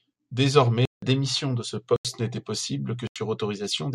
Désormais démission de ce poste n’était possible que sur autorisation des